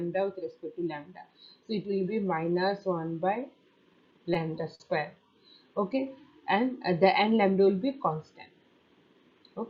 lambda with respect to lambda so it will be minus 1 by lambda square okay and uh, the n lambda will be constant